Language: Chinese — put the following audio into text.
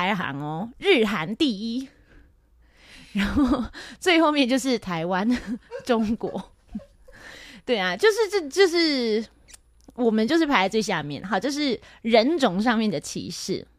排行哦，日韩第一，然后 最后面就是台湾、中国，对啊，就是这就是我们就是排在最下面，好，就是人种上面的歧视。